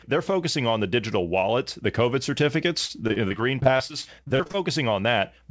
They're focusing on the digital wallet, the COVID certificates, the, the green passes. They're focusing on that,